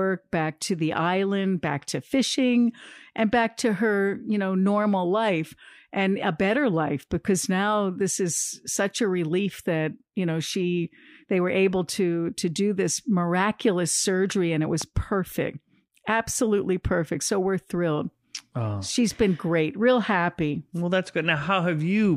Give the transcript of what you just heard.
work, back to the island, back to fishing, and back to her, you know, normal life and a better life because now this is such a relief that you know she they were able to to do this miraculous surgery and it was perfect absolutely perfect. So we're thrilled. Oh. She's been great, real happy. Well, that's good. Now, how have you